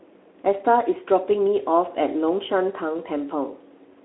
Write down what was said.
Esta is dropping me off at Long Shan Tang Temple